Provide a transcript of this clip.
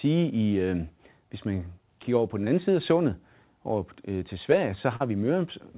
sige, i, øh, hvis man kigger over på den anden side af sundet, og øh, til Sverige, så har vi Mørums,